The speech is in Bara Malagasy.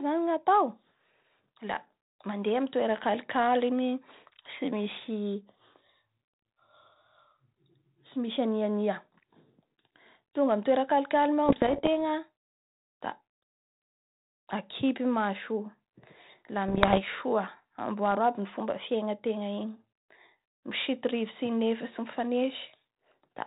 zany ny atao la mandeha amin'ny toera calcame-ny tsy misy ania ania. Amin'ny toera calcalme ao amizay ategna da akipy i maso io, la miay soa amboary aby ny fomba fiegnategna iny misito rivotsy inefatsy mifanesy da